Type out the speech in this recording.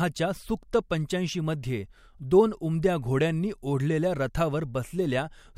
च्या सूक्त पंचाऐंशी मध्ये, दोन उमद्या घोड्यांनी ओढलेल्या रथावर बसलेल्या